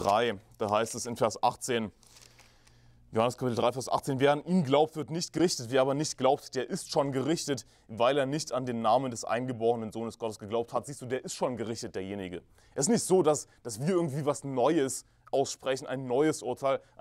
3. Da heißt es in Vers 18, Johannes Kapitel 3, Vers 18, wer an ihn glaubt, wird nicht gerichtet, wer aber nicht glaubt, der ist schon gerichtet, weil er nicht an den Namen des eingeborenen Sohnes Gottes geglaubt hat. Siehst du, der ist schon gerichtet, derjenige. Es ist nicht so, dass, dass wir irgendwie was Neues aussprechen, ein neues Urteil,